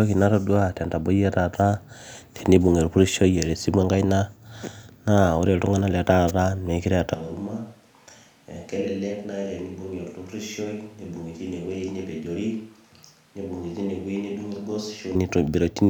entoki natodua tentaboi etaata tenibung'i orpurishoi eeta esimu enkai naa ore iltung'anak letaata meekure eeta huruma naa kelelek naaji tenibung"i orpurishoi nibung'i tine wueji nepejori nibung'i tenewueji nedung'i orgos neibung'i tine